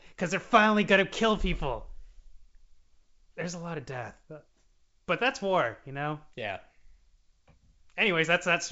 because they're finally gonna kill people. There's a lot of death, but that's war, you know. Yeah. Anyways, that's that